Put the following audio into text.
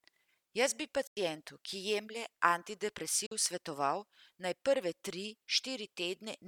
Jaz bi pacientu, ki jemlje antidepresiv, svetoval, naj prve tri, štiri tedne